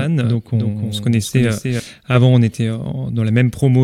Anne. Donc on, se connaissait euh, avant, on était dans la même promo